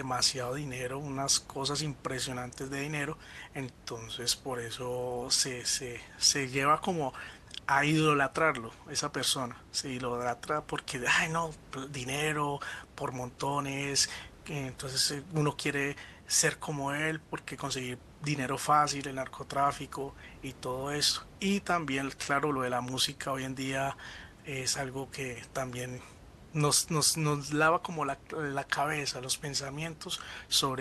demasiado dinero, unas cosas impresionantes de dinero. Entonces por eso se, se, se lleva como a idolatrarlo, esa persona. Se idolatra porque, ay, no, pl- dinero por montones. que Entonces eh, uno quiere ser como él porque conseguir dinero fácil, el narcotráfico y todo eso. Y también, claro, lo de la música hoy en día es algo que también nos, nos, nos lava como la, la cabeza, los pensamientos sobre